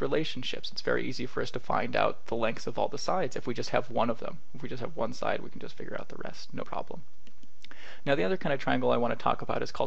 relationships. It's very easy for us to find out the lengths of all the sides if we just have one of them. If we just have one side, we can just figure out the rest, no problem. Now the other kind of triangle I want to talk about is called